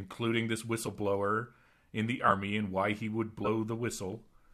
including this whistleblower in the army and why he would blow the whistle.